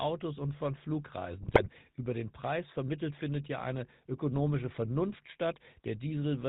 Autos und von Flugreisen? Denn über den Preis vermittelt findet ja eine ökonomische Vernunft statt. Der Diesel